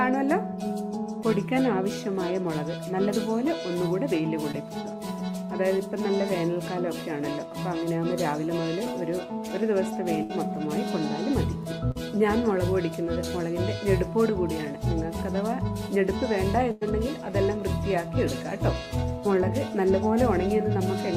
കാണുമല്ലോ പൊടിക്കാൻ ആവശ്യമായ മുളക് നല്ലതുപോലെ ഒന്നുകൂടെ വെയിൽ കൊള്ളിപ്പിക്കുക അതായത് ഇപ്പം നല്ല വേനൽക്കാലമൊക്കെ ആണല്ലോ അപ്പോൾ അങ്ങനെയാകുമ്പോൾ രാവിലെ മുതൽ ഒരു ഒരു ദിവസത്തെ വെയിൽ മൊത്തമായി കൊണ്ടാൽ ഞാൻ മുളക് പൊടിക്കുന്നത് മുളകിൻ്റെ ഞെടുപ്പോട് കൂടിയാണ് നിങ്ങൾക്ക് അഥവാ ഞെടുപ്പ് വേണ്ട എന്നുണ്ടെങ്കിൽ അതെല്ലാം വൃത്തിയാക്കി എടുക്കുക കേട്ടോ മുളക് നല്ലപോലെ ഉണങ്ങിയെന്ന് നമുക്ക്